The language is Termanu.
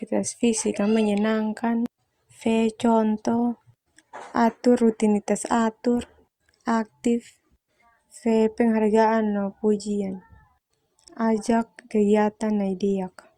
fisik yang menyenangkan ajak kegiatan nai deak.